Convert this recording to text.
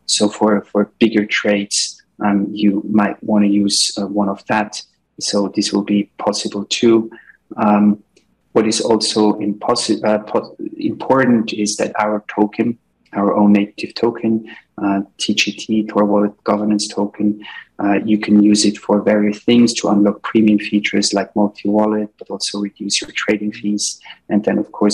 so for for bigger trades, um, you might want to use uh, one of that. So this will be possible too. Um, what is also imposi- uh, important is that our token, our own native token, uh, TGT, Thor Wallet Governance Token, uh, you can use it for various things to unlock premium features like multi wallet, but also reduce your trading fees. And then, of course,